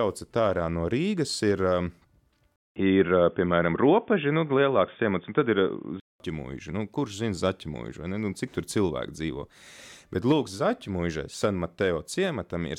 braucat ārā no Rīgas, ir um, ir piemēram robeža, nu, lielāks ciemats, un tad ir zaķimojuži. Nu, kurš zina zaķimojuži, vai ne? Un nu, cik tur cilvēki dzīvo? Bet lūk, zaķimojužai, San Mateo ciematam ir